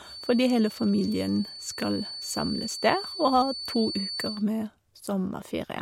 Fordi hele familien skal samles der og ha to uker med sommerferie.